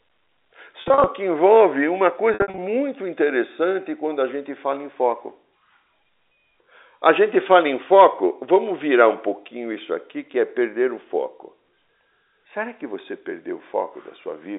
Só que envolve uma coisa muito interessante quando a gente fala em foco. A gente fala em foco, vamos virar um pouquinho isso aqui que é perder o foco. Será que você perdeu o foco da sua vida,